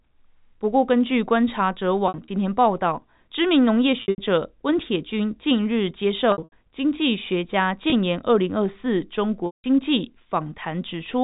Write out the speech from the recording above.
不过，根据观察者网今天报道，知名农业学者温铁军近日接受《经济学家建言二零二四中国经济》访谈，指出，